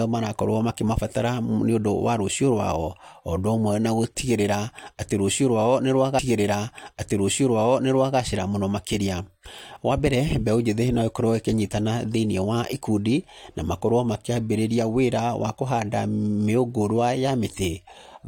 marakorwo makĩmabatara nĩ ũndũ wa rũcio rwao, o ũndũ ũmwe na gũtigĩrĩra atĩ rũcio rwao nĩ rwagacĩra mũno makĩria, wa mbere, mbeũ njĩthĩ no ĩkorwo ĩkĩnyitana thĩinĩ wa ikundi, na makorwo makĩambĩrĩria wĩra wa kũhanda mĩũngũrwa ya mĩtĩ,